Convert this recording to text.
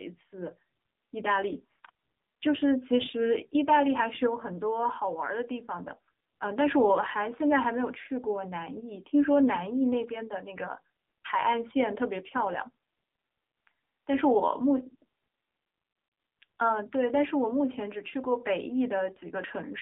一次意大利。就是其实意大利还是有很多好玩儿的地方的，呃，但是我还现在还没有去过南意，听说南意那边的那个海岸线特别漂亮，但是我目嗯，对，但是我目前只去过北意的几个城